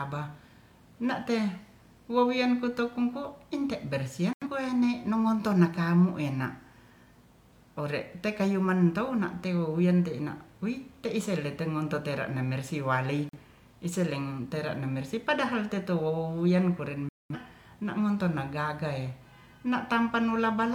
nahte wowian kotouk engku k inte'bersihan koene nongonto nakamu enak ore' tekayu mantauna tewian teina wi teiselentetotera nembersih waliy iseleng tera nembersih padahal tetouwian kurenmera' na'ngonto nagaga e na'tampampanu laba-laba